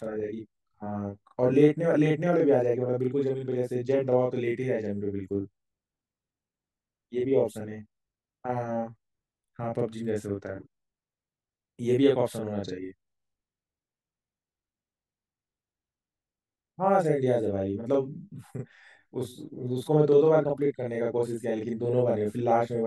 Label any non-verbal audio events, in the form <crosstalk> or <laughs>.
आ जाएगी हाँ और लेटने लेटने वाले भी आ जाएगी मतलब बिल्कुल जमीन पे जैसे जेट दबाओ तो लेट ही जाए जमीन पे बिल्कुल ये भी ऑप्शन है हाँ हाँ हाँ पबजी में जैसे होता है ये भी एक ऑप्शन होना चाहिए हाँ सर इंडियाज है भाई मतलब <laughs> उस उसको मैं दो दो बार कंप्लीट करने का कोशिश किया लेकिन दोनों बार नहीं फिर लास्ट में एक